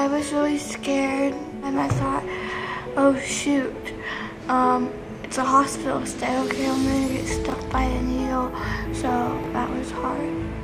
was really scared, and I thought, oh shoot, um, it's a hospital stay. Okay, I'm gonna get stuck by a needle. So that was hard.